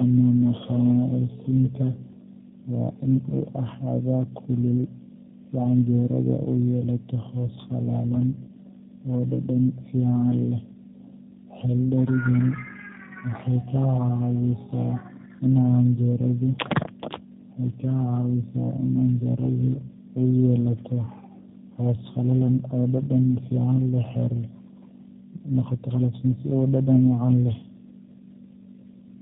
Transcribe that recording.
ama maqaasinka waa in uu ahaadaa kulul si canjeeradu u yeelato hoos qallalan oo dhadhan fiican leh. Xeeldheeridaan waxay ka caawisaa in canjeeradu noqoto mid qalafsan, ur iyo dhadhan wacan leh.